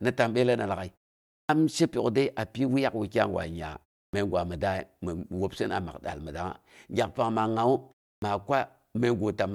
ni tambyelena lag'ai am she pyok dəi amji wuyak wukyai gwa nyingnya məigwa mi daa mi daa mi wobsin a maa daal gwa mi dangnga. Gyak pang maa ngawu maa kwa məigu ta mi